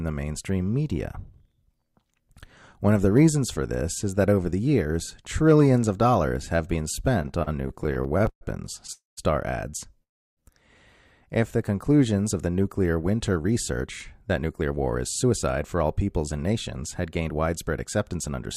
the mainstream media. One of the reasons for this is that over the years, trillions of dollars have been spent on nuclear weapons, Starr adds. If the conclusions of the nuclear winter research, that nuclear war is suicide for all peoples and nations, had gained widespread acceptance and